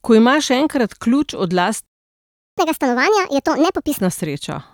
Ko imaš enkrat ključ od lastnega stanovanja, je to nepopisna sreča.